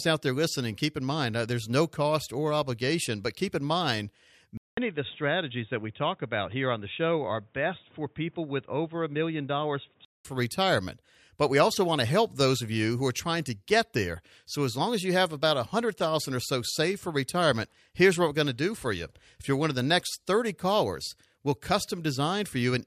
out there listening, keep in mind uh, there's no cost or obligation, but keep in mind many of the strategies that we talk about here on the show are best for people with over a million dollars saved for retirement. But we also want to help those of you who are trying to get there. So as long as you have about a hundred thousand or so saved for retirement, here's what we're going to do for you. If you're one of the next 30 callers, we'll custom design for you an